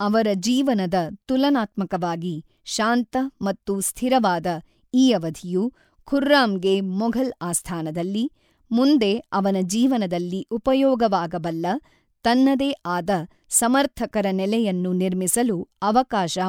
ಅವರ ಜೀವನದ ತುಲನಾತ್ಮಕವಾಗಿ ಶಾಂತ ಮತ್ತು ಸ್ಥಿರವಾದ ಈ ಅವಧಿಯು ಖುರ್ರಾಮ್‌ಗೆ ಮೊಘಲ್ ಆಸ್ಥಾನದಲ್ಲಿ, ಮುಂದೆ ಅವನ ಜೀವನದಲ್ಲಿ ಉಪಯೋಗವಾಗಬಲ್ಲ, ತನ್ನದೇ ಆದ ಸಮರ್ಥಕರ ನೆಲೆಯನ್ನು ನಿರ್ಮಿಸಲು ಅವಕಾಶ